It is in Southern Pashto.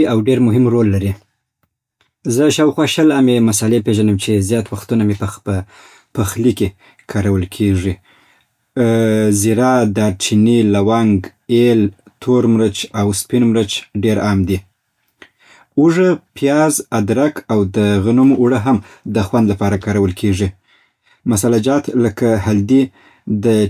او ډېر مهم رول لري. زه شاوخوا شل عامې مصالې پېژنم چې زيات وختونه مې پخ - په پخلی کې کارول کېژي. زيره، دارچينی، لونګ، ایل، تور مرچ او سپين مرچ ډېر عام دي. اوژه، پياز، ادرک او د غنمو اوړه هم د خوند لپاره کارول کېژي. مصاله جات له هلډي، د